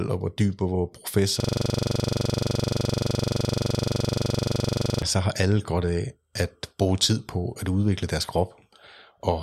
og hvor dyb og hvor professor så har alle godt af at bruge tid på at udvikle deres krop og